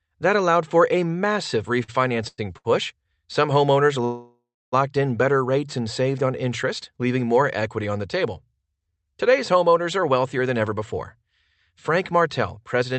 That allowed for a massive refinancing push. Some homeowners locked in better rates and saved on interest, leaving more equity on the table. Today's homeowners are wealthier than ever before. Frank Martell, president